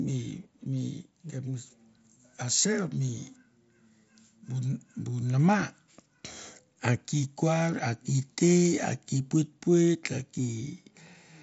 mi mi kapnets a ser mi bu nama a ki kuar a ki tei, a ki poit a ki